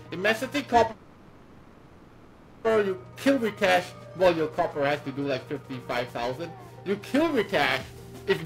Immensity Copper, you kill Ritesh. well your Copper has to do like 55,000. You kill Ritesh if you